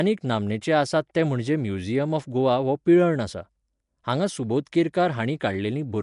आनीक नामनेचे आसात ते म्हणजे म्यूजियम ऑफ गोवा हो पिलेर्ण आसा. हांगा सुबोध केरकार हांणी काडलेलीं